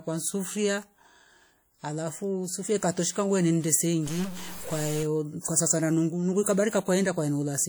kwa msufuria alafu sufia ikatosheka ngwe nndesengi kwae olu kwasasa na nungu nungu kabakarika kwaenda kwaino lasi